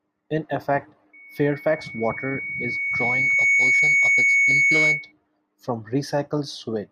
In effect, Fairfax Water is drawing a portion of its influent from recycled sewage.